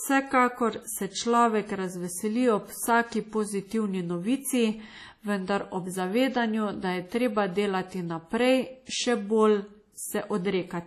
Vsekakor se človek razveseli ob vsaki pozitivni novici, vendar ob zavedanju, da je treba delati naprej, še bolj, se odrekati